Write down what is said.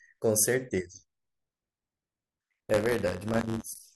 com certeza. É verdade, mas